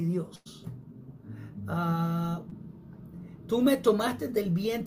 Dios. Ah, tú me tomaste del vientre